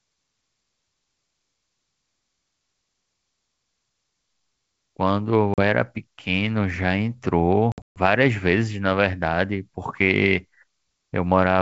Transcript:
Quando eu era pequeno, já entrou várias vezes, na verdade, porque eu morava